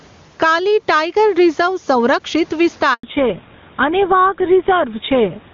કાલી tiger reserve સંરક્ષિત વિસ્તાર છે અને વાઘ રિઝર્વ છે.